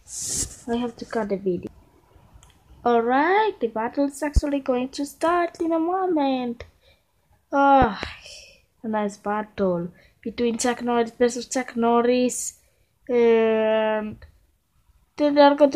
I have to cut the video. Alright, the battle is actually going to start in a moment. Oh, a nice battle between Chuck Norris versus Chuck Norris. And then they're going to